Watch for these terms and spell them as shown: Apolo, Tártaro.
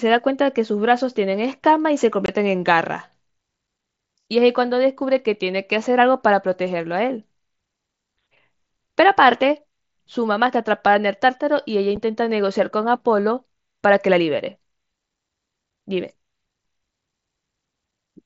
se da cuenta que sus brazos tienen escamas y se convierten en garras. Y es ahí cuando descubre que tiene que hacer algo para protegerlo a él. Pero aparte, su mamá está atrapada en el tártaro y ella intenta negociar con Apolo para que la libere. Dime.